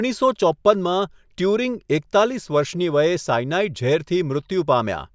ઓગણીસસો ચોપ્પનમાં, ટ્યુરિંગ એકતાલીસ વર્ષની વયે સાઇનાઇડ ઝેરથી મૃત્યુ પામ્યા.